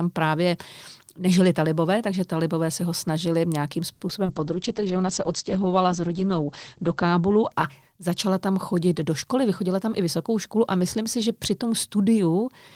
tam právě nežili talibové, takže talibové se ho snažili nějakým způsobem područit, takže ona se odstěhovala s rodinou do Kábulu a začala tam chodit do školy, vychodila tam i vysokou školu a myslím si, že při tom studiu